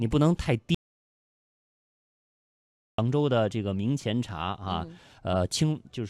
你不能太低杭州的这个明前茶啊，呃清就